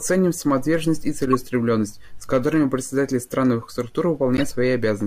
ценим самоотверженность и целеустремленность, с которыми председатели страновых структур выполняют свои обязанности.